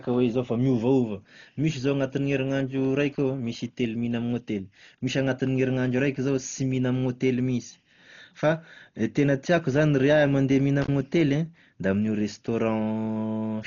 hoe zao fa miovaova, misy zao agnatign'herindro raiky aho misy intelo mihina amin'hotely, misy agnatin'herinandro araiky zaho sy mihina amin'hotely mihinsy, e tena tiàko zany r'iaho mande mihigna ame hotely da amin'io restaurant